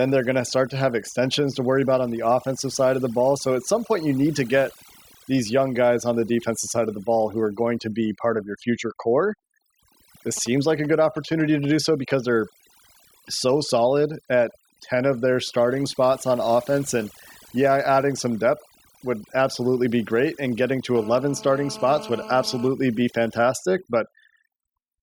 then they're going to start to have extensions to worry about on the offensive side of the ball. So at some point, you need to get these young guys on the defensive side of the ball who are going to be part of your future core. This seems like a good opportunity to do so because they're so solid at 10 of their starting spots on offense. And yeah, adding some depth would absolutely be great, and getting to 11 starting spots would absolutely be fantastic. But